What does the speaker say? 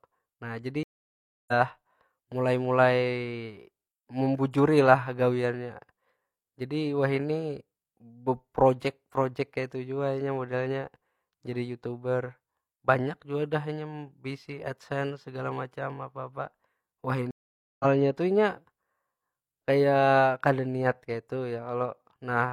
Nah jadi sudah mulai- mulai membujuri lah gawiannya. Jadi wahini beprojek- projek kaytu jua inya modelnya, jadi yutuber. Banyak jua dah inya beisi adsen segala macam apa- apa, wahini. Awalnya tu inya kaya kada niat kaytu ya kalo? Nah